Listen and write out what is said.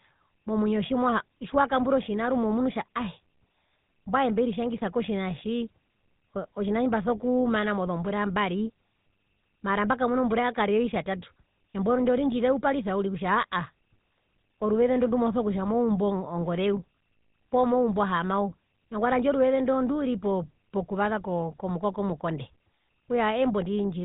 momwinyo tjiwaa tjiwakambura otjina rumwe omunu kutja aee mbwae mberitjangisa kotjina tji otjina otjina tji mbaso kumana mozombura mbari mara mbakamuna ombura yakarira oitjatatu embo ndo rindjizeuparisa uriri kutja aahaa oruveze ndo ndusokutja moumbu ongoze uriri poo moumbu ohama uriri nangwari handje oruveze ndo onduri po pokuvasa komukoka omukonde okutja embo